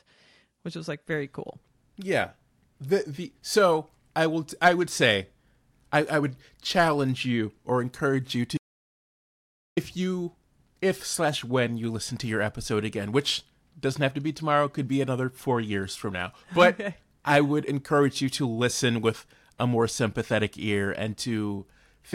which was like very cool. Yeah. The the so I will I would say I, I would challenge you or encourage you to if you if slash when you listen to your episode again, which doesn't have to be tomorrow, could be another four years from now. But I would encourage you to listen with a more sympathetic ear and to